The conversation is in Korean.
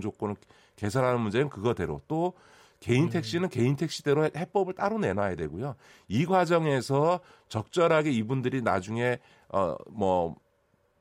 조건을 개선하는 문제는 그거대로 또 개인 음. 택시는 개인 택시대로 해법을 따로 내놔야 되고요. 이 과정에서 적절하게 이분들이 나중에 어 뭐